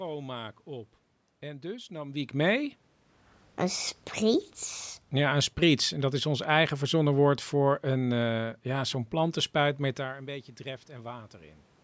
op. En dus nam Wiek mee. Een spriet. Ja, een spriet. En dat is ons eigen verzonnen woord voor een, eh, ja, zo'n plantenspuit met daar een beetje dreft en water in.